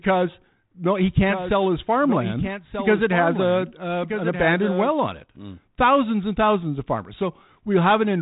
because no, he can't sell his farmland because it has a, a an abandoned well on it. Mm. Thousands and thousands of farmers. So we'll have an